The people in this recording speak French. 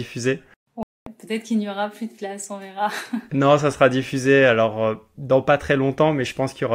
diffusé. peut-être qu'il n'y aura plus de place, on verra. non, ça sera diffusé alors euh, dans pas très longtemps, mais je pense qu'il y aura